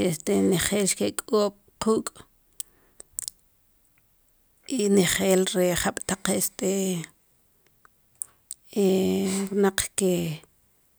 este njel xkik'ob' q'uk' i njel ri jab'taq este wunaq ke